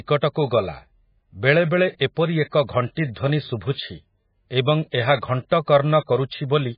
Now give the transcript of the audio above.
ନିକଟକୁ ଗଲା, ବେଳେ ବେଳେ ଏପରି ଏକ ଘଂଟି ଧ୍ୱନି ଶୁଭୁଛି ଏବଂ ଏହା ଘଂଟକର୍ଣ୍ଣ କରୁଛି ବୋଲି